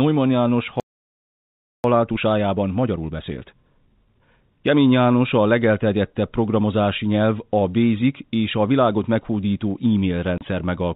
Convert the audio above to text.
Neumann János haláltusájában magyarul beszélt. Kemény János a legelterjedtebb programozási nyelv, a BASIC és a világot meghódító e-mail rendszer